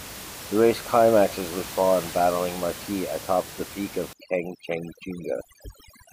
The race climaxes with Bond battling Marquis atop the peak of Kangchenjunga.